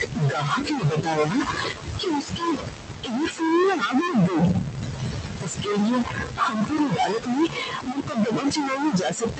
گاہک نے بتایا کہ اس کے ایئر فون میں آگ لگ گئی۔ اس کے لیے ہم پر عدالت میں مقدمہ چلایا جا سکتا ہے۔